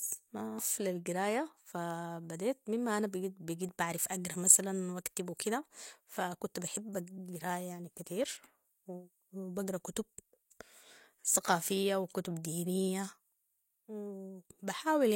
بس ماف للقرايه فبديت من ما انا بقيت بعرف اقرا مثلاً واكتب وكده فكنت بحب القرايه يعني كتير وبقرا كتب ثقافيه وكتب دينيه وبحاول